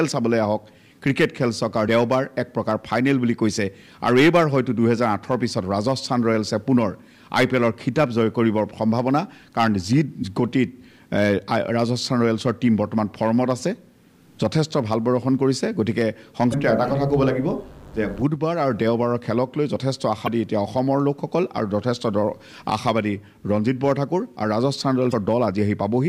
চাবলৈ আহক ক্ৰিকেট খেল চাওক আৰু দেওবাৰ এক প্ৰকাৰ ফাইনেল বুলি কৈছে আৰু এইবাৰ হয়তো দুহেজাৰ আঠৰ পিছত ৰাজস্থান ৰয়েলছে পুনৰ আই পি এলৰ খিতাপ জয় কৰিবৰ সম্ভাৱনা কাৰণ যি গতিত ৰাজস্থান ৰয়েলছৰ টীম বৰ্তমান ফৰ্মত আছে যথেষ্ট ভাল প্ৰদৰ্শন কৰিছে গতিকে সংঘামিত্ৰীয়ে এটা কথা ক'ব লাগিব যে বুধবাৰ আৰু দেওবাৰৰ খেলক লৈ যথেষ্ট আশাবাদী এতিয়া অসমৰ লোকসকল আৰু যথেষ্ট দ আশাবাদী ৰঞ্জিত বৰঠাকুৰ আৰু ৰাজস্থান ৰয়েলছৰ দল আজি আহি পাবহি